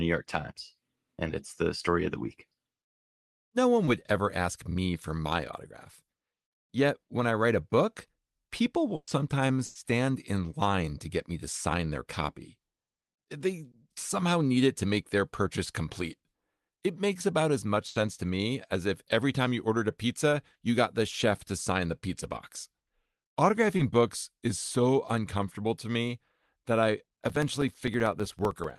New York Times, and it's the story of the week. No one would ever ask me for my autograph. Yet when I write a book, people will sometimes stand in line to get me to sign their copy. They somehow need it to make their purchase complete. It makes about as much sense to me as if every time you ordered a pizza, you got the chef to sign the pizza box. Autographing books is so uncomfortable to me that I eventually figured out this workaround.